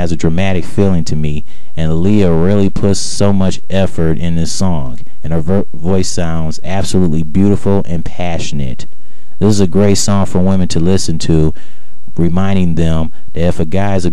has a dramatic feeling to me, and Aaliyah really puts so much effort in this song, and her voice sounds absolutely beautiful and passionate. This is a great song for women to listen to, reminding them that if a guy is